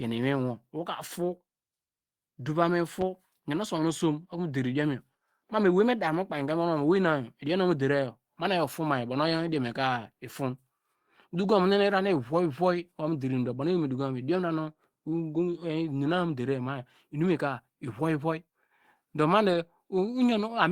kiene iwin wu woka to doi amin to yonu ne osama nu osom okono mu der idom yor midu ewei me der mu okpei ka emon wo duo owei na yor idiom na nu mu derayor ma nu ofoma yor yor ubonu idiom yor ka itori udokoma mu mu yor nu ne araria nu ivowo ovan mu der inum du me dokoma mu inum na mu derayor ka iroyi voyi duma du amin